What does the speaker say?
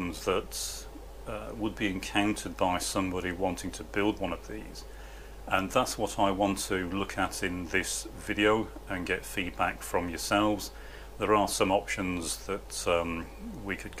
that uh, would be encountered by somebody wanting to build one of these. And that's what I want to look at in this video and get feedback from yourselves. There are some options that um, we could